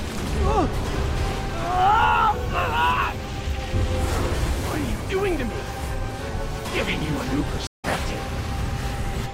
are you doing to me? Giving you a new perspective.